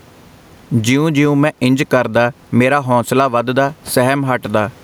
ਜਿਉਂ ਜਿਉਂ ਮੈਂ ਇੰਜ ਕਰਦਾ, ਮੇਰਾ ਹੌਂਸਲਾ ਵਧਦਾ, ਸਹਿਮ ਹਟਦਾ.